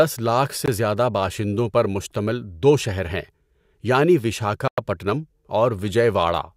دس لاکھ سے زیادہ باشندوں پر مشتمل دو شہر ہیں، یعنی وشاکھاپٹنم اور وجئے واڑہ۔